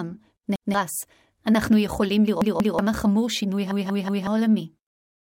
נהרס, אנחנו יכולים לראות עד כמה חמור שינוי האקלים העולמי.